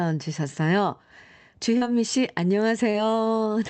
주셨어요. 주현미 씨, 안녕하세요.